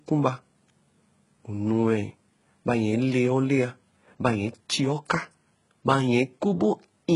ba, nue bayen olao laeya, bayrn tieka bayen